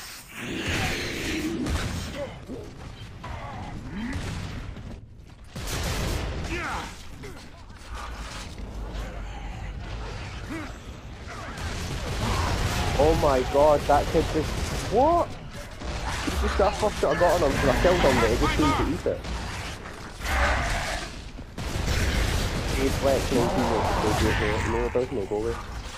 my god, that kid just... What? Just that first shot I got on him because I killed him, but he just seemed to eat it. He's flexing and he's no, it does no go